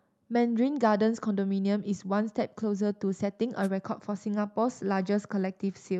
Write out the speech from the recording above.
Mandarin Gardens condominium is one step closer to setting a record for Singapore's largest collective sale